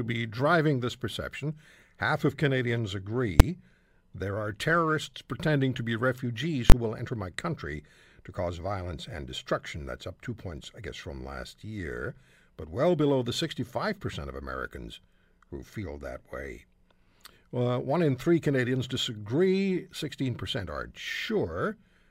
be driving this perception. Half of Canadians agree there are terrorists pretending to be refugees who will enter my country to cause violence and destruction. That's up two points, I guess, from last year, but well below the 65% of Americans who feel that way. Well, uh, one in three Canadians disagree, 16% are sure.